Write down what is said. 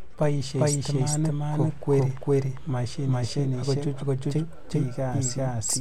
Boishei stimani kokweri mashinishek akochuchukchi bik kasit